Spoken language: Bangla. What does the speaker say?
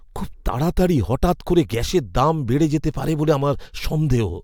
খুব তাড়াতাড়ি হঠাৎ করে গ্যাসের দাম বেড়ে যেতে পারে বলে আমার সন্দেহ।